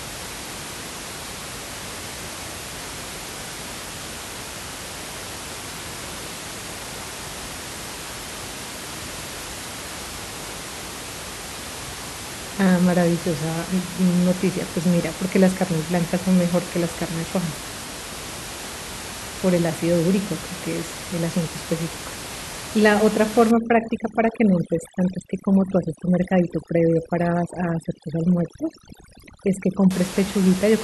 ah, maravillosa mm, mm, noticia. Pues mira, porque las carnes blancas son mejor que las carnes rojas. por el ácido úrico, creo que es el asunto específico. La otra forma práctica para que no untes tanto es que como tú haces tu mercadito previo para as- a hacer tus almuerzos, es que compres pechuguita. Yo